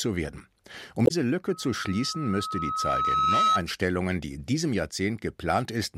zu werden. Um diese Lücke zu schließen, müsste die Zahl der Neueinstellungen, die in diesem Jahrzehnt geplant ist,